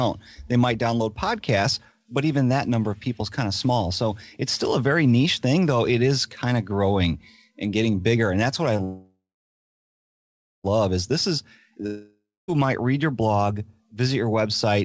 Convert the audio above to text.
don't. They might download podcasts, but even that number of people is kind of small. So it's still a very niche thing, though it is kind of growing and getting bigger. And that's what I love is this is the might read your blog, visit your website,